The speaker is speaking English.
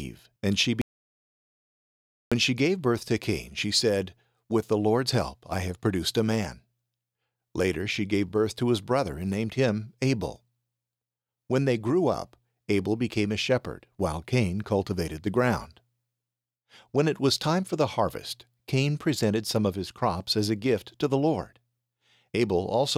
Eve, and she When she gave birth to Cain, she said, With the Lord's help, I have produced a man. Later, she gave birth to his brother and named him Abel. When they grew up, Abel became a shepherd, while Cain cultivated the ground. When it was time for the harvest, Cain presented some of his crops as a gift to the Lord. Abel also